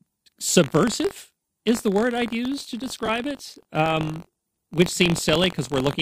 subversive is the word I'd use to describe it, um, which seems silly because we're looking